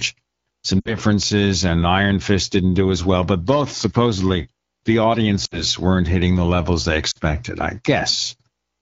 some differences, and Iron Fist didn't do as well, but both supposedly the audiences weren't hitting the levels they expected, I guess.